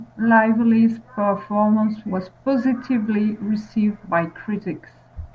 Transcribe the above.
Lively's performance was positively received by critics.